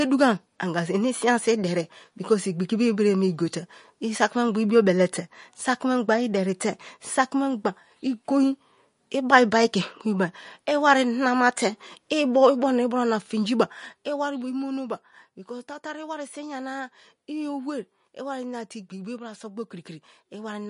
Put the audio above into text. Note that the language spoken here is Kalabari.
ye dugai anga i ni sin ya so iderie because igbigi be ibira emi gote. I sakimengba i biobele te, sakimengba i deri te, i ibo-na ibra-na fin jibon i wavi bo i nwoba because tatari wari so iyana-a i owu-e i wari nate igbigi bo ibe ibra so kiri kiri i wari